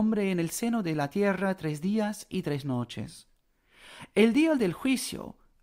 Hombre en el seno de la tierra tres días y tres noches. El día del juicio,